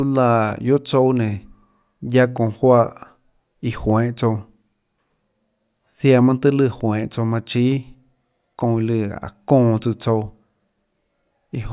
tiuâ laã guiohà tsouâ nenã guiaâ çounã juáhã iã juenhå tsouã ziaã mønâ tøê lùã juenhå tsouã manã chíâ çounã iã lùã áhå çonã tsóã tsouã iã